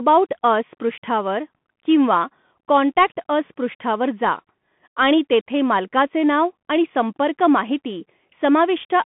'about us' पृष्ठावर किंवा 'contact us' पृष्ठावर जा आणि तेथे मालकाचे नाव आणि संपर्क माहिती समाविष्ट